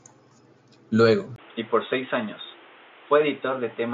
Luego, y por seis años, fue editor de temas